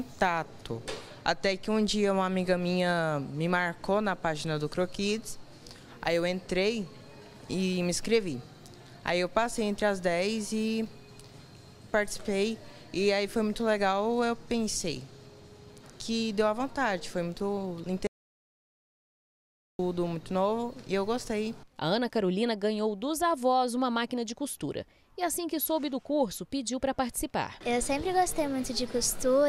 contato. Até que um dia uma amiga minha me marcou na página do Croquids. Aí eu entrei e me inscrevi. Aí eu passei entre as 10 e participei. E aí foi muito legal, eu pensei que deu a vontade. Foi muito tudo muito novo e eu gostei. A Ana Carolina ganhou dos avós uma máquina de costura e assim que soube do curso, pediu para participar. Eu sempre gostei muito de costura